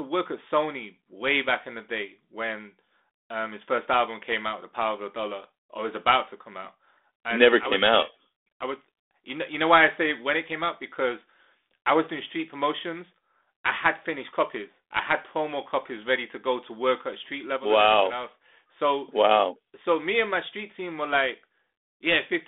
work at Sony way back in the day when um, his first album came out, The Power of the Dollar, or was about to come out. And Never came I was, out. I was, you know, you know why I say when it came out? Because I was doing street promotions I had finished copies. I had promo copies ready to go to work at street level wow. and everything else. So wow. So me and my street team were like, yeah, fifty